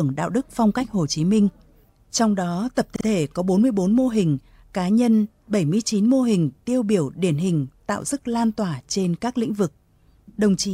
đạo đức phong cách Hồ Chí Minh. Trong đó, tập thể có 44 mô hình cá nhân 79 mô hình tiêu biểu điển hình tạo sức lan tỏa trên các lĩnh vực. Đồng chí